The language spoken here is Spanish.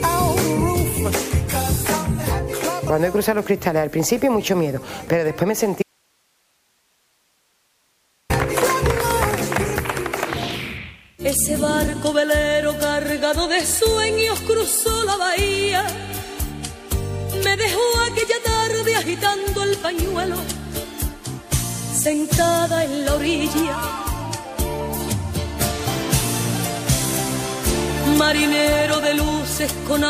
Cuando he cruzado los cristales al principio mucho miedo, pero después me sentí Ese barco velero cargado de sueños cruzó la bahía. Me dejó aquella tarde agitando el pañuelo, sentada en la orilla Marinero de luces con